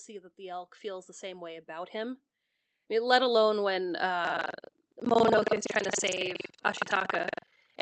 see that the elk feels the same way about him I mean, let alone when uh Mononoke is trying to save Ashitaka and she